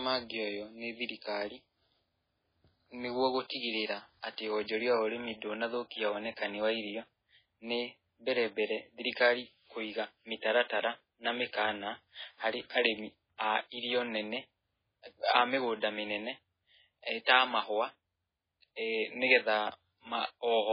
mangĩoywo nĩ thirikari, nĩgwo gũtigĩrĩra atĩ wonjoria wa ũrĩmi ndũnathukia wonekani wa irio, nĩ mbere mbere thirikari kũiga mĩtaratara na mĩkana, harĩ arĩmi a irio nene a mĩgũnda mĩnene ta mahua , nĩgetha oho